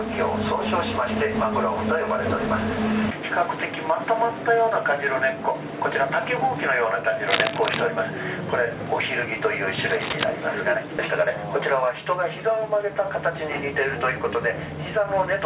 る木を総称しましてマグローブと呼ばれております比較的まとまったような感じの根っここちら竹ぼうきのような感じの連こをしておりますこれお昼着という種類になりますがねでしたがねこちらは人が膝を曲げた形に似ているということで膝の根